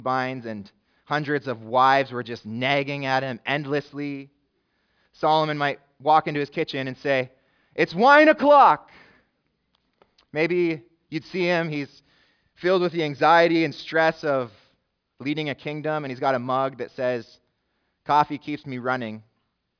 concubines and hundreds of wives were just nagging at him endlessly, Solomon might walk into his kitchen and say, It's wine o'clock. Maybe you'd see him, he's filled with the anxiety and stress of leading a kingdom, and he's got a mug that says, Coffee keeps me running